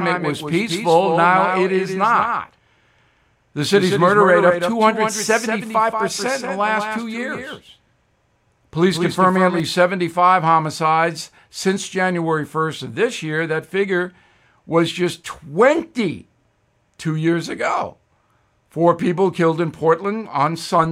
time, it was peaceful. Now it is not. The city's murder rate up 275% in the last two years. Police confirming at least 75 homicides since January 1st of this year. That figure was just 20 two years ago. Four people killed in Portland on Sunday,